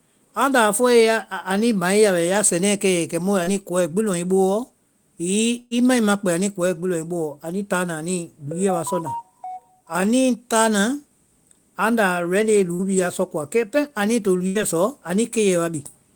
Anda a fɔe, anui baŋ i la wɛ, ya sɛnɛɛ kɛmu wɛ anui kɔɔ gbi lɔŋ i booɔ, hiŋi i mai ma kpɛɛ anui kɔɛ gbi lɔŋ i booɔ, ani táa na ani lúuɛ wa sɔ na, ani táa na, anda rɛlee lúu bhii a sɔ koa, kɛ peŋ ani to lúu bhii wáe sɔ, ani keiɛ wa bii.